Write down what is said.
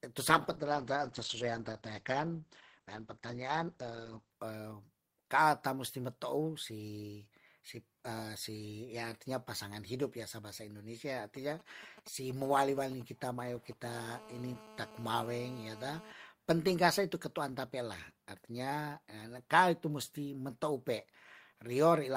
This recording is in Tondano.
tu sapet tu susean tatekan, nean pertanyaan ka'a tamusti mo tou si si ya artinya pasangan hidup ya sa bahasa indonesia artinya si mowale waling kita mae kita ini takumaweng iyo toh, penting kase itu katu itu antapela. Artinya, lakale tu musti metoupe rio ri' la